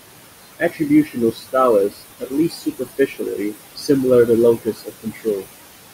Attributional style is, at least superficially, similar to locus of control.